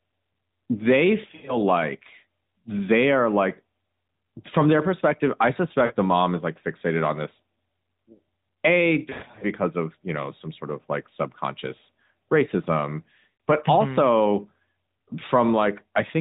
they feel like they are like, from their perspective, I suspect the mom is like fixated on this. A, definitely because of, you know, some sort of like subconscious racism, but mm-hmm. also from like, I think